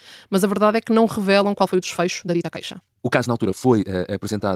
mas a verdade é que não revelam qual foi o desfecho da dita queixa. O caso, na altura, foi uh, apresentado